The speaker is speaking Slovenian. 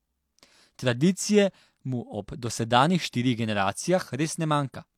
Tradicije mu ob dosedanjih štirih generacijah res ne manjka.